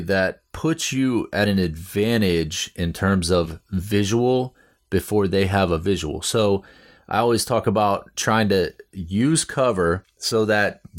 that puts you at an advantage in terms of visual before they have a visual. So I always talk about trying to use cover so that